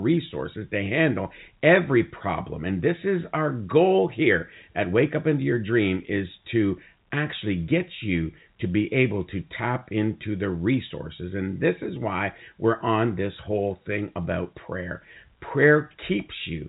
resources to handle every problem. And this is our goal here at Wake Up Into Your Dream is to actually get you to be able to tap into the resources. And this is why we're on this whole thing about prayer. Prayer keeps you